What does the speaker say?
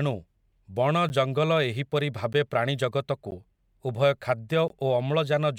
ତେଣୁ, ବଣ ଜଙ୍ଗଲ ଏହିପରି ଭାବେ ପ୍ରାଣୀ ଜଗତକୁ, ଉଭୟ ଖାଦ୍ୟ ଓ ଅମ୍ଳଜାନ